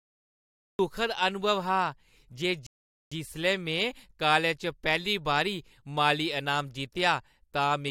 सुखद अनुभव हा ते जिसलै में कालज च पैह्‌ली बारी माली अनाम जित्तेआ तां